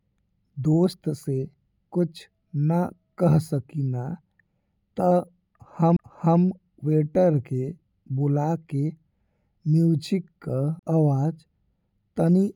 दोस्त से कुछ ना कह सकीला। ता हम वेटर के बोलाके म्यूजिक का आवाज तनी